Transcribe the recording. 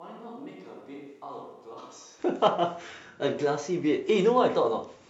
why not make a bed out of glass a glassy bed eh you know what I thought or not